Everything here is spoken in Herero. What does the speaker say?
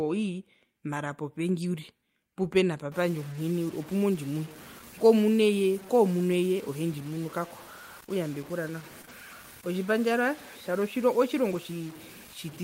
ii mara popengi uriri pupena papa wandje omunene opumondjimunu koomuneye koomunu eye ohendjimunu kako, okutja mbekura nao. otjipandjarua tjari otjirongo, otjirongo tjititi